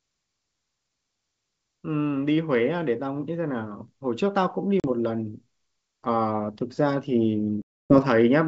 Ừm, đi Huế à, để tao nghĩ xem nào. Hồi trước tao cũng đi lần Ờ, thực ra thì thấy nhá